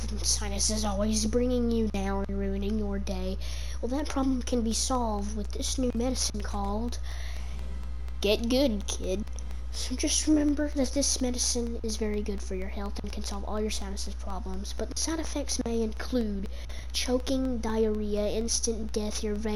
sinuses always bringing you down and ruining your day? Well, that problem can be solved with this new medicine called Get Good, Kid. So just remember that this medicine is very good for your health and can solve all your sinuses problems, but the side effects may include choking, diarrhea, instant death, your